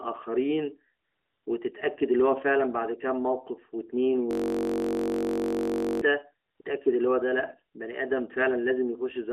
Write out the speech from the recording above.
الآخرين وتتأكد اللي هو فعلا بعد كام موقف واتنين متعددة تتأكد اللي هو ده لأ بني آدم فعلا لازم يخش زي